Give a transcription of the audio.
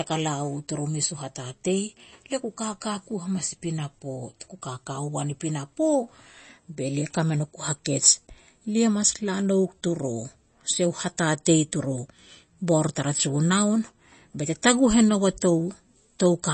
taka la u turu mes u hatatei, lia ku kaka ku hamas i pinapo. Tuku kaka u an i pinapo, be lia ka me nouk u hakej, lia mas la nouk turu sia u hatatei turu bor tara Junoun, be te taguh e nou a tou-tou